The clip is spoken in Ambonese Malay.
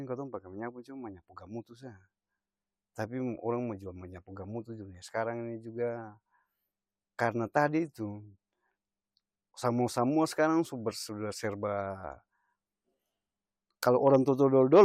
katong pake manyapu cuma manyapu gamutu sa, tapi orang ba jual manyapu gamutu dunia skarang ini juga karna tadi itu, samua-samua skarang su ber serba kalo orang tua-tua